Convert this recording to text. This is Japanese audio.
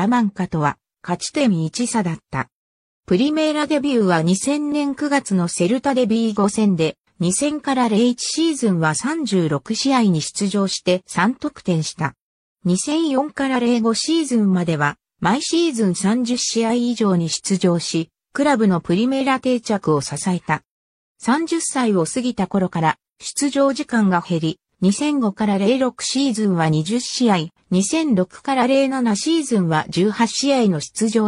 ラマンカとは勝ち点1差だった。プリメーラデビューは2000年9月のセルタデビー5戦で2000から01シーズンは36試合に出場して3得点した。2004から05シーズンまでは、毎シーズン30試合以上に出場し、クラブのプリメラ定着を支えた。30歳を過ぎた頃から出場時間が減り、2005から06シーズンは20試合、2006から07シーズンは18試合の出場